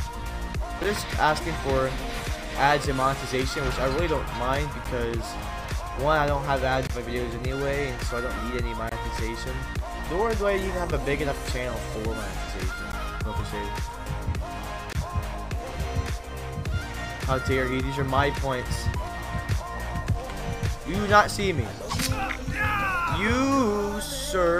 They're just asking for ads and monetization, which I really don't mind because one, I don't have ads in my videos anyway, and so I don't need any monetization. Nor do I even have a big enough channel for monetization. No How dare he? These are my points. You do not see me. You, sir,